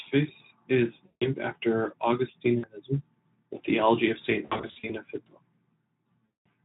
Gusphase is named after Augustinianism, the theology of Saint Augustine of Hippo.